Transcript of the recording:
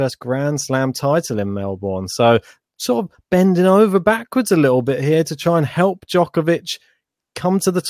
Grand Slam title in Melbourne. So, sort of bending over backwards a little bit here to try and help Djokovic come to the